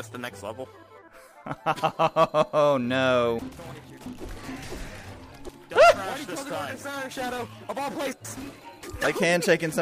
the next level oh no. I can shake in